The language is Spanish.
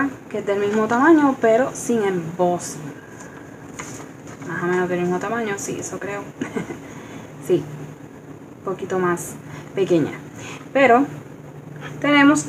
que es del mismo tamaño pero sin embossing. Más o menos del mismo tamaño, sí, eso creo. sí, un poquito más pequeña. Pero tenemos